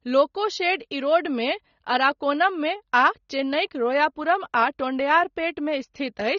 लोको शेड इरोडमे, अराकोनममे आ चेन्नइक रोयापुरम आ टोंडैयारपेट मे स्थित अछि